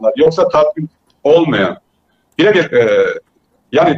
Yoksa tatmin olmayan. Birebir e, yani